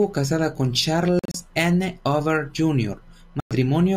casada con Charles N. Over Jr., matrimonio